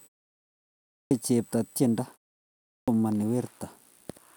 chepto tiendo, agisomani werto